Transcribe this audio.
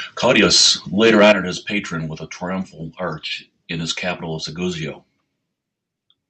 Cottius later honored his patron with a triumphal arch in his capital of Segusio.